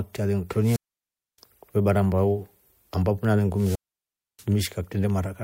maktri yalentonia twebara mbau, ambapo yale nguumisa mishika kitende mara